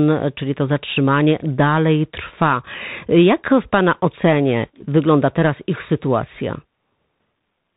czyli to zatrzymanie, dalej trwa trwa. Jak w Pana ocenie wygląda teraz ich sytuacja?